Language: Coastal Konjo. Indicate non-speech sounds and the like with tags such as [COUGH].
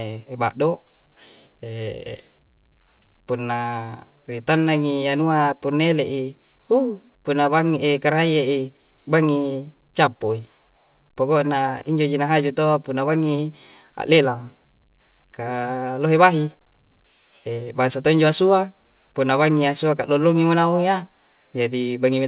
baddo, [HESITATION] punna ritannangi anua punna ele'i, uuh punna bang karahie'i, bangngi, cappu'i. Poko'na injo ji na haju toa punna bangngi i, allelang. Kaa lohe bahi. Ebbangsa to injo asua, punna bangngi asua ka lollongi mo naung iyya. Jadi bangngi